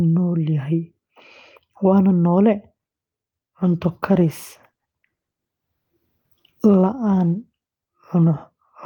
nool yahay, waana noole cunto-karis la’aan cuna